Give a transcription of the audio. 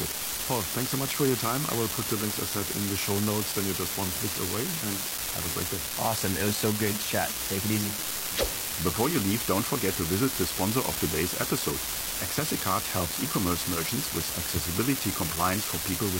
it. Paul, thanks so much for your time. I will put the links I said in the show notes. Then you're just one click away and have a great day. Awesome. It was so great to chat. Take it easy. Before you leave, don't forget to visit the sponsor of today's episode. Accessicart helps e-commerce merchants with accessibility compliance for people with